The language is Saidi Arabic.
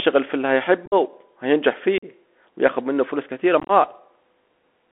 هيشتغل في الي هيحبوا هينجح فيه وياخد منه فلوس كتيره اومال